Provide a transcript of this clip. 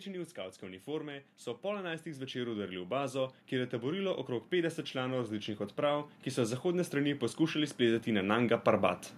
v skavtske uniforme so ob pol enajstih zvečer vdrli v bazo, kjer je taborilo okrog petdeset članov različnih odprav, ki so z zahodne strani poskušali splezati na Nanga Parbat.